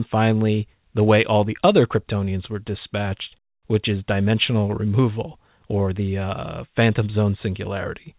finally the way all the other Kryptonians were dispatched, which is dimensional removal or the uh, Phantom Zone Singularity.